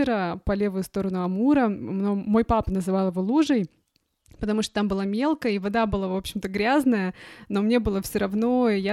озеро по левую сторону Амура. Мой папа называл его лужей, потому что там было мелко, и вода была, в общем-то, грязная, но мне было все равно, и я